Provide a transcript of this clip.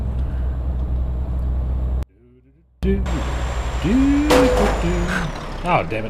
Do do do do. Do do do. Oh, damn it.